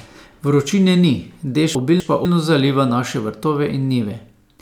Vročine ni, dež pa obilno zaliva naše vrtove in njive.